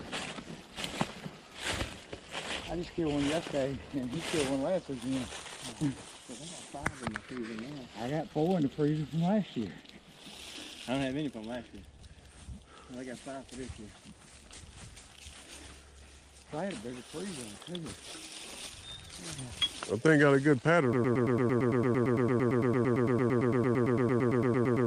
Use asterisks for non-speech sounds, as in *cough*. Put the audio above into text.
just killed one yesterday, *laughs* and he killed one last again. I, got five in the freezer now. I got four in the freezer from last year. I don't have any from last year. Well, I got five for this year. So I had a bigger freezer too. That thing got a good pattern